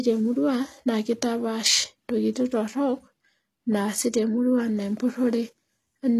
temurua, metapaash intokitin torok enaa